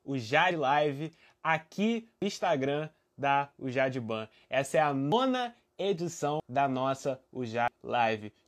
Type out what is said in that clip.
o Jade Live aqui Instagram da o Jade Ban. Essa é a nona edição da nossa o Jade Live.